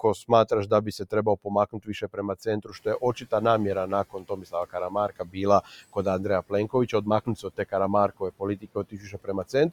smatraš da bi se trebao pomaknuti više prema centru, što je očita namjera nakon Tomislava Karamarka bila kod Andreja Plenkovića, odmaknuti se od te Karamarkove politike, otići više prema centru,